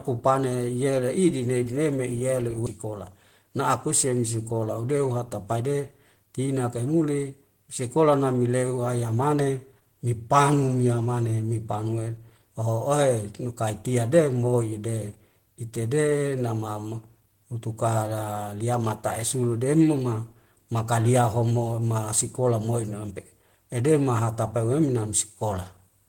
kupane yele idine dine me iyeluwai misikola na'apusen misikola ude uhatapae de tina kaimuli sikola namileu wayamane mipanu miyamane mipanu e oho ohe kinu kaitia de moi de itede namama utu kahala liamata esulu demum ma makaliyaho mo ma masikola moina pe' edema hatapae wemna misikola